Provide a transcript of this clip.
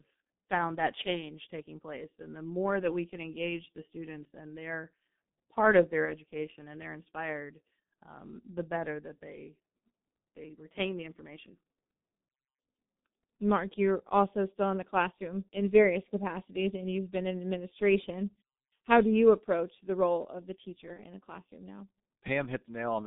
found that change taking place. And the more that we can engage the students and they're part of their education and they're inspired, um, the better that they they retain the information. Mark, you're also still in the classroom in various capacities, and you've been in administration how do you approach the role of the teacher in the classroom now? Pam hit the nail on the